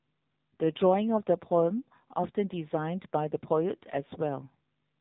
the drawing of the poem often designed by the poet as well